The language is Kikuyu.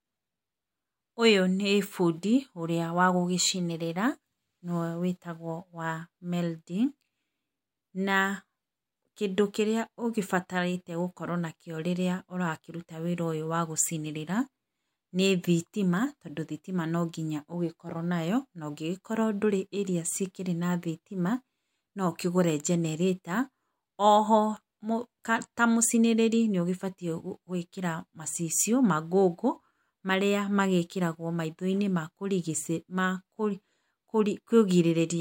Ũyũ nĩ bundi ũrĩa wagũgĩcinĩrĩra, nĩwe wĩtagwo wa welding, na kĩndũ kĩrĩa ũgĩbataranĩtiĩ gũkorwo nakĩo rĩrĩa ũrakĩruta wĩra ũyũ wa gũcinĩrĩra. Nĩ thitima tondũ thitima nonginya ũgĩkorwo nayo, na ũngĩgĩkorwo ndũrĩ area citarĩ na thitima no ũkĩgũre generator oho, ta mũcinĩrĩri nĩ ũbatiĩ gwĩkĩra macicio ma ngũngũ marĩa magĩkĩragwo maitho -inĩ makũrigicĩ makĩrigĩrĩria